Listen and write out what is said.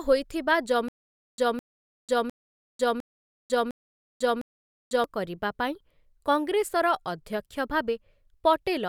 ହୋଇଥିବା ଜମିକୁ କରିବା ପାଇଁ କଂଗ୍ରେସର ଅଧ୍ୟକ୍ଷ ଭାବେ ପଟେଲ